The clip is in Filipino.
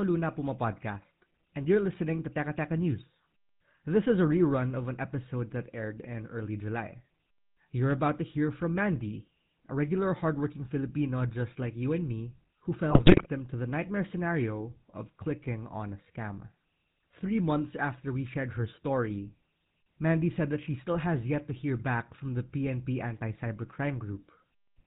Luna, Puma Podcast, and you're listening to Teka Teka News. This is a rerun of an episode that aired in early July. You're about to hear from Mandy, a regular hardworking Filipino just like you and me, who fell victim to the nightmare scenario of clicking on a scam. Three months after we shared her story, Mandy said that she still has yet to hear back from the PNP anti cybercrime group